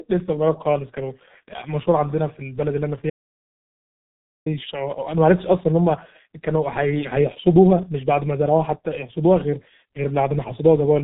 لسه من قريب خالص كانوا مشهور عندنا في البلد اللي انا فيها فيش انا ما عرفتش اصلا ان هم كانوا هي... هيحصدوها مش بعد ما زرعوها حتى يحصدوها غير غير بعد ما حصدوها وجابوها